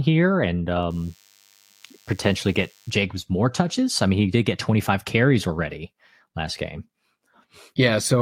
here and um, potentially get Jacobs more touches? I mean, he did get 25 carries already last game. Yeah,